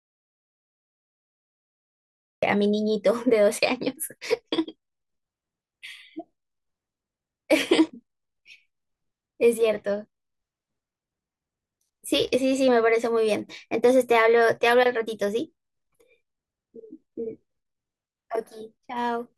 a mi niñito de doce años. Es cierto. Sí, sí, sí, me parece muy bien. Entonces te hablo, te hablo al ratito, ¿sí? Mm, Ok, chao.